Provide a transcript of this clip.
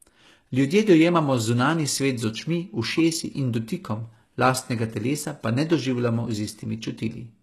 Ljudje dojemamo zunanji svet z očmi, ušesi in dotikom, lastnega telesa pa ne doživljamo z istimi čutili.